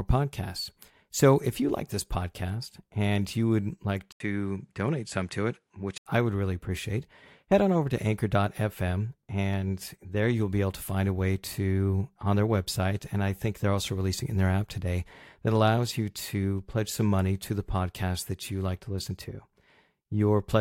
podcasts. So if you like this podcast and you would like to donate some to it, which I would really appreciate, head on over to anchor.fm and there you'll be able to find a way to on their website and I think they're also releasing in their app today that allows you to pledge some money to the podcast that you like to listen to. Your